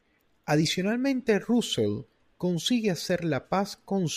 Adicionalmente Russell consigue hacer la paz con